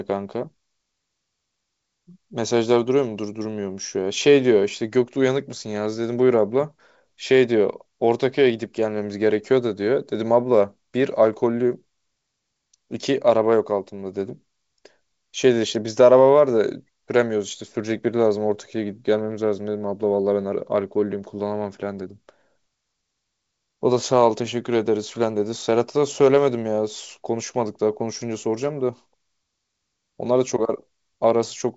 kanka. Mesajlar duruyor mu? Dur durmuyormuş ya. Şey diyor işte Göktuğ uyanık mısın yaz dedim buyur abla. Şey diyor Ortaköy'e gidip gelmemiz gerekiyor da diyor. Dedim abla bir alkollü iki araba yok altımda dedim. Şey dedi işte bizde araba var da süremiyoruz işte sürecek biri lazım Ortaköy'e gidip gelmemiz lazım dedim abla vallahi ben al- alkollüyüm kullanamam falan dedim. O da sağ ol teşekkür ederiz falan dedi. Serhat'a da söylemedim ya s- konuşmadık daha konuşunca soracağım da onlar da çok ar- arası çok